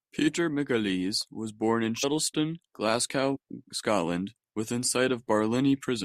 Peter McAleese was born in Shettleston, Glasgow, Scotland, within sight of Barlinnie Prison.